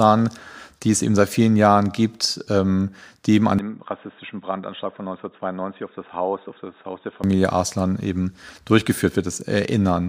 die es eben seit vielen Jahren gibt, ähm, die eben an dem rassistischen Brandanschlag von 1992 auf das Haus, auf das Haus der Familie Arslan eben durchgeführt wird, das Erinnern.